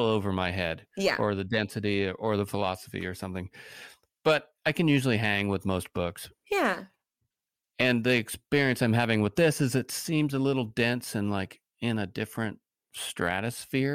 over my head, yeah, or the density or the philosophy or something. But I can usually hang with most books. Yeah. And the experience I'm having with this is it seems a little dense and like in a different stratosphere